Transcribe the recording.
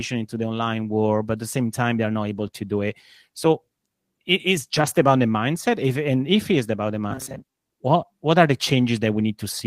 into the online world but at the same time they are not able to do it so it is just about the mindset if and if it is about the mindset what what are the changes that we need to see